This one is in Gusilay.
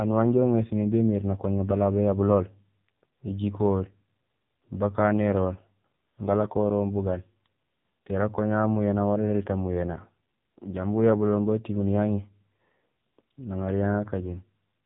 Aan wanja uŋéés mé bémiir nakoña bala aw béyabulool, éjikohool, bakanérool, galakohorool bugaan téér akoña amuyéna wala déét akoña amuyéna. Jambi uyabulool ja atiŋul niyaŋi naŋaar yang yayu akajéén.